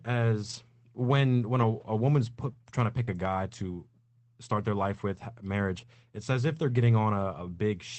as when when a, a woman's put, trying to pick a guy to start their life with marriage, it's as if they're getting on a, a big